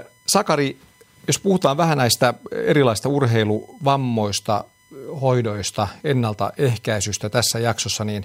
Sakari, jos puhutaan vähän näistä erilaista urheiluvammoista, hoidoista, ennaltaehkäisystä tässä jaksossa, niin,